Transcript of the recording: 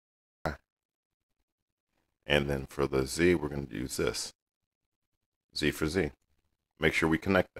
Y. And then for the Z, we're going to use this. Z for Z. Make sure we connect